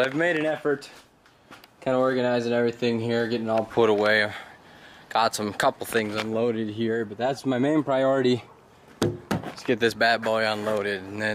I've made an effort, kind of organizing everything here, getting all put away. Got some couple things unloaded here, but that's my main priority. Let's get this bad boy unloaded and then